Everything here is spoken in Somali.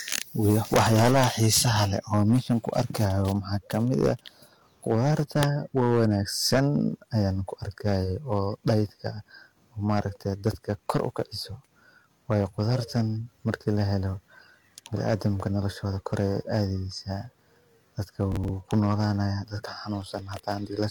Waxyalaha xisaaha leh oo meshan ku arkayo waxa kamid ah agab iyo macan ku arkaayo maxaamad guud ahaan ku dar ta waaweyneen senayaan ku arkaaya oo dhaydka maalintii dadka kor u ka ciso. Way ku dar tan marka la hayo ilaa adamka noloshooda korey aadeysa dadka uu ku noolaanaya dadka hanuusan hataanti